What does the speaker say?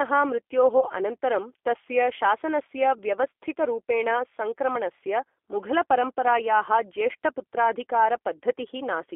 मृत्योः अनन्तरं तस्य शासनस्य व्यवस्थितरूपेण सङ्क्रमणस्य, मुघलपरम्परायाः ज्येष्ठपुत्राधिकारपद्धतिः नासीत्।